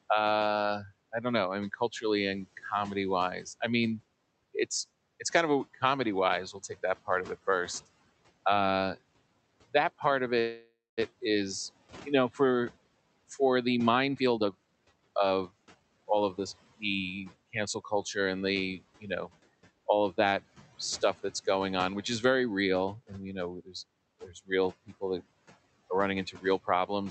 uh I don't know. I mean culturally and comedy wise. I mean, it's it's kind of a comedy wise, we'll take that part of it first. Uh that part of it is, you know, for for the minefield of of all of this the cancel culture and the, you know, all of that stuff that's going on, which is very real. And we you know there's there's real people that are running into real problems